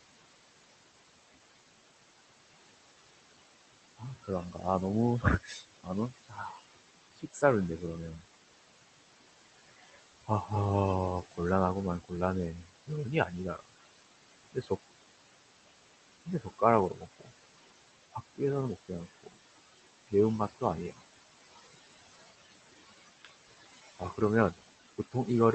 아, 그런가? 아, 너무 만 원? 아, 식사료인데 그러면 아하, 곤란하구만 곤란해. 면이 아니다라. 근데 젓 근데 젓가락으로 먹고 밖에서는 먹지 않고 매운맛도 아니다. 아, 그러면 보통 이거를